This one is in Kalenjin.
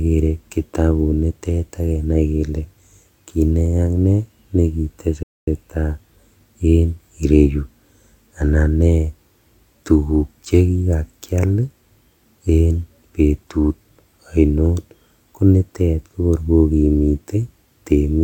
kekere kitabut nitet akenai kele ki ne ak ne neki tesetai eng ireyu anan ne tukuk chekikakial en betut ainon ko nitet kokor kokimite temindet